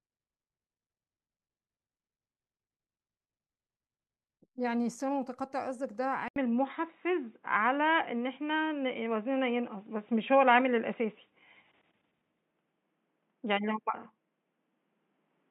يعني الصيام المتقطع قصدك ده عامل محفز على ان احنا ن- وزننا ينقص بس مش هو العامل الاساسي يعني لو